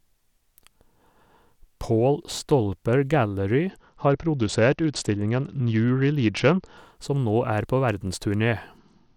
Paul Stolper Gallery har produsert utstillingen «New Religion», som nå er på verdensturné.